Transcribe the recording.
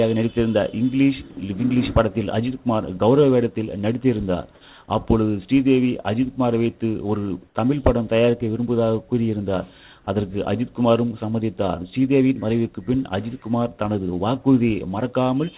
நடித்திருந்த English English படத்தில் அஜித் குமார் கௌரவ வேடத்தில் நடித்திருந்தார் அப்பொழுது ஸ்ரீதேவி அஜித்குமாரை வைத்து ஒரு தமிழ் படம் தயாரிக்க விரும்புவதாக கூறியிருந்தார் அதற்கு அஜித்குமாரும் சம்மதித்தார் ஸ்ரீதேவியின் மறைவுக்கு பின் அஜித்குமார் தனது வாக்குறுதியை மறக்காமல்